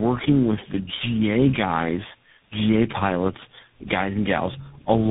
working with the GA guys, GA pilots, guys and gals, a